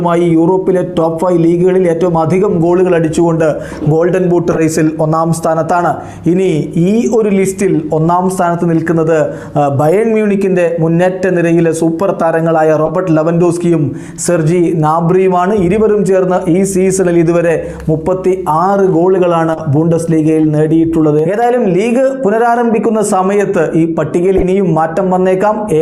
യൂറോപ്പിലെ top five ലീഗുകളിൽ ഏറ്റവും അധികം ഗോളുകൾ അടിച്ചുകൊണ്ട് ഗോൾഡൻ ബൂട്ട് റേസിൽ ഒന്നാം സ്ഥാനത്താണ് ഇനി ഈ ഒരു ലിസ്റ്റിൽ ഒന്നാം സ്ഥാനത്ത് നിൽക്കുന്നത് ബയൺ മ്യൂണിക്കിൻ്റെ മുന്നേറ്റ നിരയിലെ സൂപ്പർ താരങ്ങളായ റോബർട്ട് ലവൻഡോസ്കിയും സെർജി നാബ്രിയുമാണ് ഇരുവരും ചേർന്ന് ഈ സീസണിൽ ഇതുവരെ മുപ്പത്തി ആറ് ഗോളുകളാണ് ബൂണ്ടസ് ലീഗയിൽ നേടിയിട്ടുള്ളത് ഏതായാലും ലീഗ് പുനരാരംഭിക്കുന്ന സമയത്ത് ഈ പട്ടികയിൽ ഇനിയും മാറ്റം വന്നേക്കാം